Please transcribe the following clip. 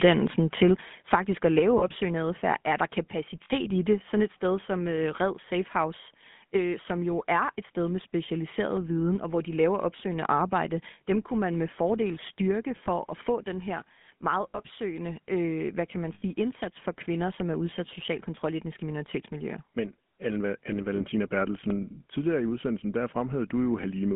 til faktisk at lave opsøgende adfærd? Er der kapacitet i det? Sådan et sted som øh, Red Safe House, øh, som jo er et sted med specialiseret viden, og hvor de laver opsøgende arbejde, dem kunne man med fordel styrke for at få den her meget opsøgende, øh, hvad kan man sige, indsats for kvinder, som er udsat social kontrol i etniske minoritetsmiljøer. Men Anne Valentina Bertelsen, tidligere i udsendelsen, der fremhævede du jo Halime